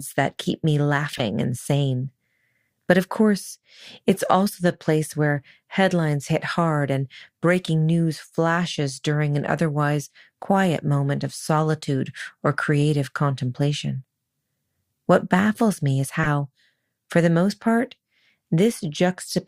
that keep me laughing and sane. But of course, it's also the place where headlines hit hard and breaking news flashes during an otherwise quiet moment of solitude or creative contemplation. What baffles me is how, for the most part, this juxtaposition